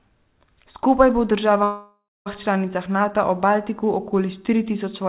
Skupaj bo v državah članicah Nata ob Baltiku okoli štiri tisoč